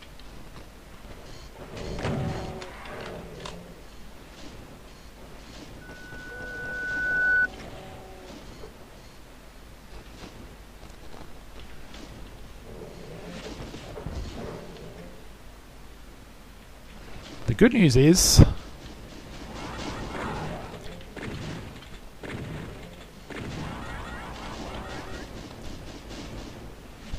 good news is...